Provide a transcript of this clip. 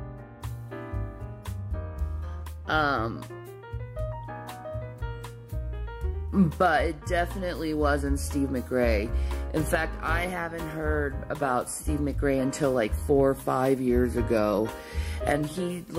Um, but it definitely wasn't Steve McRae. In fact, I haven't heard about Steve McRae until like four or five years ago. And he